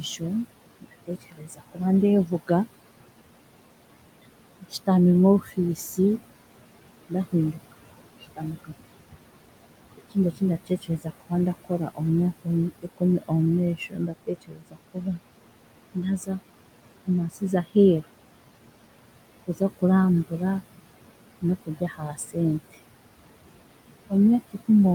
ndateekyereza kuba ndeevuga, shitami mu office ndahinduka nshitami hamwe. Ekindi ekindateekyereza kuba ndakora omu myaka ikumi omumiisho ndateekyereza kuba ndaza omu nsi z'aheeru kuza kurambura n'okurya aha sente. Omu myaka ikumi